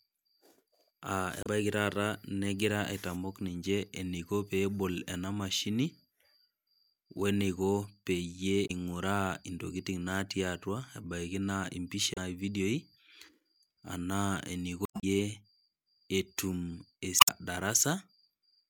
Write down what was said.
aa ebaiki taata negira aitamok ninche eneiko peebol ena emashini, we eneiko pee eing'uraa intokitin naati atua, ebaiki naa impishai ividioi anaa eneiko pee etum darasa